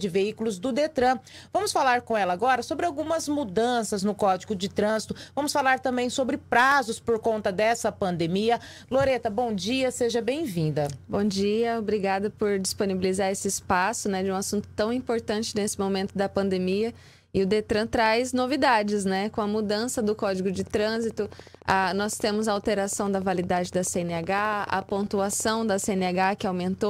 de veículos do Detran. Vamos falar com ela agora sobre algumas mudanças no Código de Trânsito. Vamos falar também sobre prazos por conta dessa pandemia. Loreta, bom dia, seja bem-vinda. Bom dia, obrigada por disponibilizar esse espaço, né, de um assunto tão importante nesse momento da pandemia. E o Detran traz novidades, né? Com a mudança do Código de Trânsito, ah, nós temos a alteração da validade da CNH, a pontuação da CNH que aumentou